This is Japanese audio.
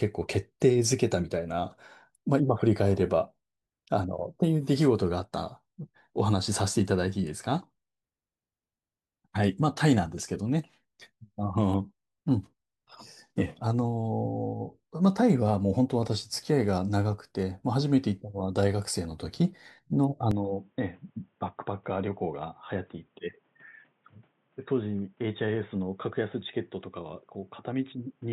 結構決定づけたみたいな、まあ今振り返れば、あの、っていう出来事があったお話しさせていただいていいですかはい。まあタイなんですけどね。あの、うんええ、あのーまあ、タイはもう本当私付き合いが長くて、まあ、初めて行ったのは大学生の時の、あの、ええ、バックパッカー旅行が流行っていて、で当時 HIS の格安チケットとかは、こう、片道